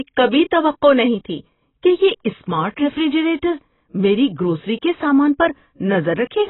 کبھی توقع نہیں تھی کہ یہ اسمارٹ ریفریجریٹر میری گروسری کے سامان پر نظر رکھے